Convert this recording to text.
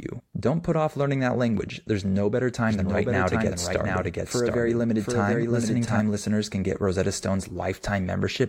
Don't put off learning that language. There's no better time than right now to get started. For a very limited time, Listening Time listeners can get Rosetta Stone's lifetime membership